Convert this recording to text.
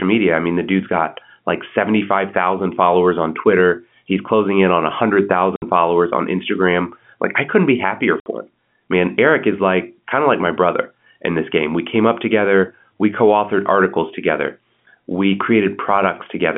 media, I mean, the dude's got like 75,000 followers on Twitter. He's closing in on 100,000 followers on Instagram. Like, I couldn't be happier for him. Man, Eric is like kind of like my brother in this game. We came up together, we co authored articles together, we created products together,